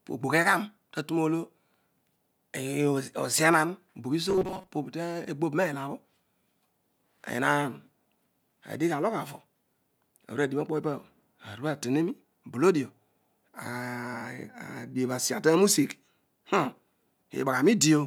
po obogh egham polo oziaghan obo bho izol bobho pobho teghobo nelabho enaan adig aloghaio aruadighi no kpoipabho arua tenimi bolodio adiabh asia taghisigh hah! Ibaghani idi oh